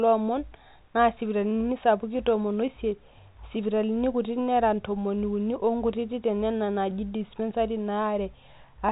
omon naa isipitalini sapuki tomon oisiet, isipitalini kutitik nera tomoni uni onkutitik tenena naaji dispensary naare